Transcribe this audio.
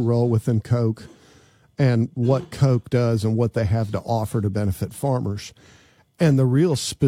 role within Koch and what Koch does and what they have to offer to benefit farmers. And the real